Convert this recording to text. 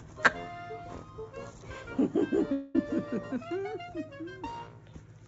ha ha ha!